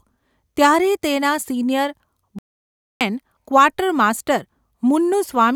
ત્યારે તેના senior quarter master, મુન્નુસ્વામીએ,